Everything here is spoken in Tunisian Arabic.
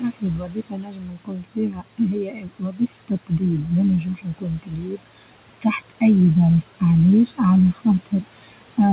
أخيب وظيفة نچم نكون فيها هي وظيفة الطبيب، ما نچمش نكون طبيب تحت أي ظرف علاش على خاطر